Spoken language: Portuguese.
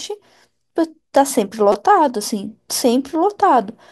Tá sempre lotado, assim, sempre lotado.